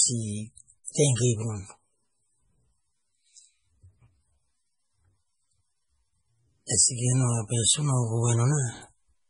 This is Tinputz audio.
pasi teh gev non. E seke no nah kepa sun ahuk ovoe no nah,